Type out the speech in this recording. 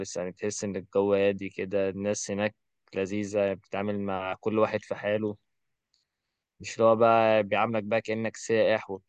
يعني بتحس إن الجو هادي كده الناس هناك لذيذة بتتعامل مع كل واحد في حاله مش اللي هو بقى بيعاملك بقى كأنك سائح